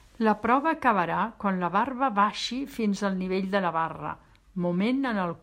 La prova acabarà quan la barba baixi fins al nivell de la barra, moment en el